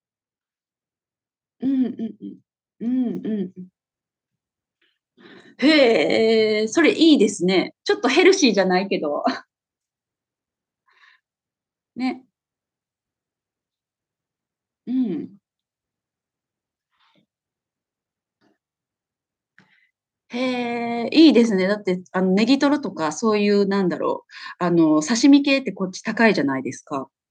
うんうんうん。うんうん。へえ、それいいですね。ちょっとヘルシーじゃないけど。ね。うん。へえ、いいですね。だって、あの、ネギトロとか、そういう、なんだろう。あの、刺身系ってこっち高いじゃないですか。